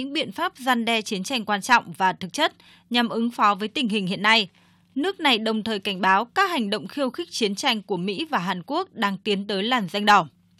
những biện pháp gian đe chiến tranh quan trọng và thực chất nhằm ứng phó với tình hình hiện nay. Nước này đồng thời cảnh báo các hành động khiêu khích chiến tranh của Mỹ và Hàn Quốc đang tiến tới làn danh đỏ.